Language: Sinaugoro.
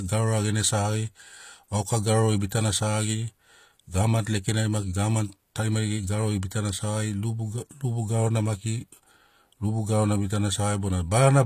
garora gene segagiri gauka garori bitana segagiri. Gavamani lekenai maki gavamani tarimari geri garori bitana segagiri lubu ga lubu garona maki lubu garona maki bitana segagia baranabara